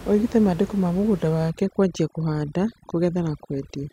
aĩngĩte mandĩko ma mũgũnda wake kwanjia kũhanda, kũgetha na kwendia